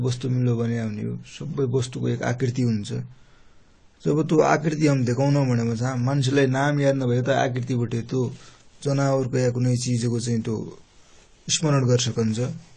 बस्तु मिलिबटे बन्या हुन्यो। सब्बै बस्तुको एक आकृति हुन्छ, जब हम तो आकृति धेकुनु भुण्यापछा मान्सुलाई नाम याद न भयालै तै आकृति बठे तो जनावर या और कुनै चिजको स्मरण गरि सकुन्छ,